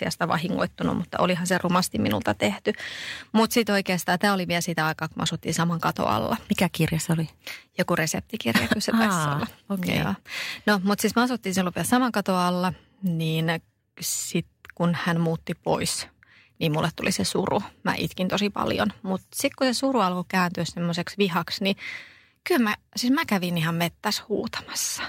asiasta vahingoittunut, mutta olihan se rumasti minulta tehty. Mutta sitten oikeastaan tämä oli vielä sitä aikaa, kun me asuttiin saman kato alla. Mikä kirja se oli? Joku reseptikirja kyllä se taisi olla. Okay. No, mutta siis me asuttiin silloin vielä saman kato alla, niin sitten kun hän muutti pois niin mulle tuli se suru. Mä itkin tosi paljon. Mutta sitten kun se suru alkoi kääntyä semmoiseksi vihaksi, niin kyllä mä, siis mä kävin ihan mettäs huutamassa.